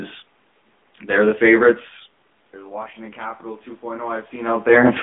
they're the favorites. They're the Washington Capital 2.0 I've seen out there on